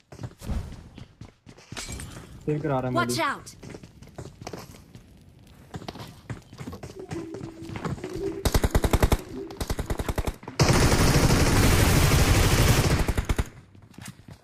save करा रहा है मोली